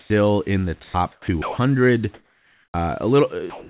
still in the top 200 uh, a little, uh,